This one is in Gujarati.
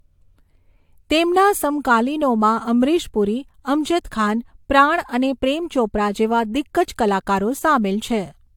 તેમના સમકાલીનોમાં અમરીશ પુરી, અમજદ ખાન, પ્રાણ અને પ્રેમ ચોપરા જેવા દિગ્ગજ કલાકારો સામેલ છે.